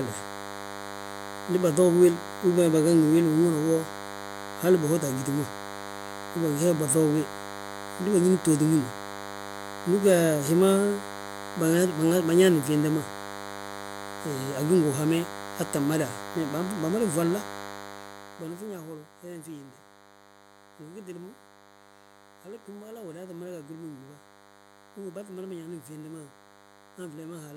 yaale ndi baŧoog wil, uben bage ngi wil wi ma húra wo, hal bihota agiti ma. Uben ngi hee baŧoogwi ndi bañini btooti bima. Ndu ugí yaa hi ma bañaani fyinde ma, hee a gí ngi uhame aa tta mada, hee bamada fwala banafi ²ñaa holla hee nan fi yinde ngi gitili mo hala bgim bo hala awoda aa ttin mada yaa gwili ma gdúba. Ubaa ttim madama ñaani fyinde ma han flee ma Haala